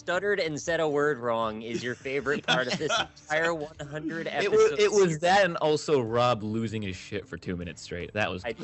stuttered and said a word wrong is your favorite part of this entire 100 episode. It was, it was that, and also Rob losing his shit for two minutes straight. That was. I do